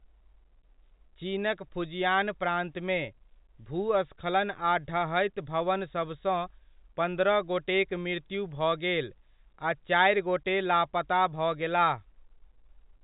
चीनक फुजियान प्रान्तमे, भूस्खलन आ ढहैत भवनसभसँ पन्द्रह गोटेक मृत्यु भऽ गेल आ चारि गोटे लापता भऽ गेलाह।